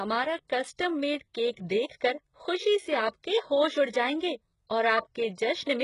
हमारा custom made cake देखकर खुशी से आपके होश उड़ जाएंगे और आपके जश्न